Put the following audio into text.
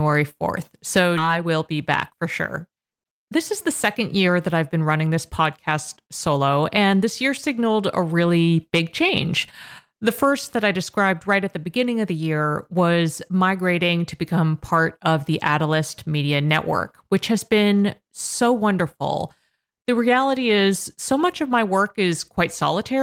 4th. So I will be back for sure. This is the second year that I've been running this podcast solo, and this year signaled a really big change. The first that I described right at the beginning of the year was migrating to become part of the Adalist Media Network, which has been so wonderful. The reality is, so much of my work is quite solitary,